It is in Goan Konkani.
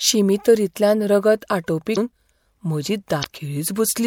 शिमितरींतल्यान रगत आटोवपी म्हजी दांतखिळीच बसली.